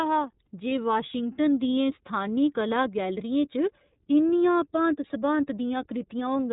हा जे वाशिंगटन दियें स्थानी कला गैलरियें च इन्नियां भांत सभांत दियां कृतियां